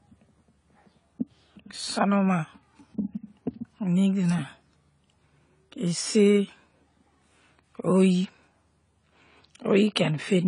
sonoma, nigina, ese, oyi, oyikeni feni,